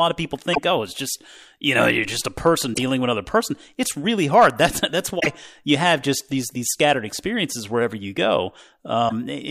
lot of people think, oh, it's just you know you're just a person dealing with another person it's really hard that's that's why you have just these these scattered experiences wherever you go um, and,